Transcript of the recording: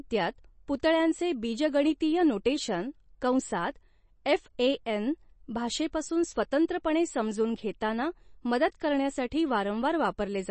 पुतळ्यांचे बीजगणितीय नोटेशन कंसात एफएएन भाषेपासून स्वतंत्रपणे समजून घेताना मदत करण्यासाठी वारंवार वापरले